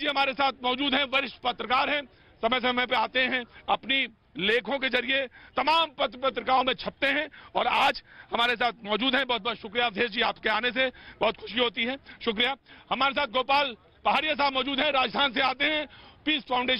जी हमारे साथ मौजूद हैं वरिष्ठ पत्रकार हैं समय समय पे आते हैं अपनी लेखों के जरिए तमाम पत्र पत्रिकाओं में छपते हैं और आज हमारे साथ मौजूद हैं बहुत बहुत शुक्रिया अवधेश जी आपके आने से बहुत खुशी होती है शुक्रिया हमारे साथ गोपाल पहाड़िया साहब मौजूद हैं राजस्थान से आते हैं पीस फाउंडेशन